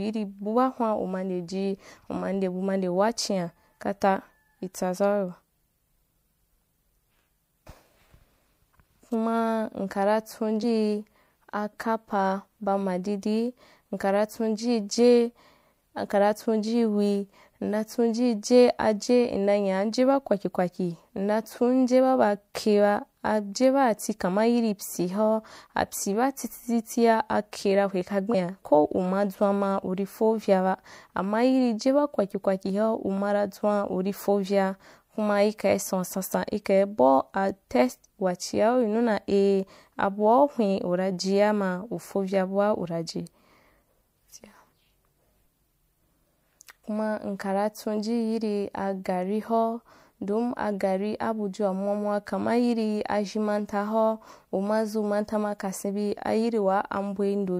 yìrī bu baa hun’a uma ndeji uma nde bu ma nde wachin’a, kata ritsa zauyo, kumaa nkan tsunji akapa ba madidi, nkara tsunji je, nkara tsunji wi, n natsuji je aje n nanya je ba kwaki kwaki, natsunje baa ba kheba, aje baati kama yirì pyi hoa, apyi baa tititia akai ra hwe kag ben ifin’a, ko uma dzwan ma urî fovyaba, amma yirî je ba kwakikwakia umara dzwan urî fovya, kuma ikaî sanusansan, ikai bau alast wachia urî yinu dan eh abun hwen upa jia ma ufavya bua uraji, kuma nkara tsunji yirio agari hoa, don agari abujua mwa mwa kama yirî azhen manta hoa, umai zu mota ma kasenbi ayìrì waa ambo i nde